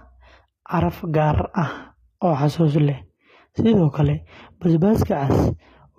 caraf gaar ah oo xasuus leh; sidoo kale, basbaaska cas